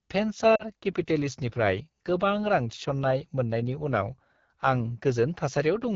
भेन्सार केपिटेलिस्टनिफ्राय गोबां रां थिसन्नाय मोन्नायनि उनाव आं गोजोन थासारियाव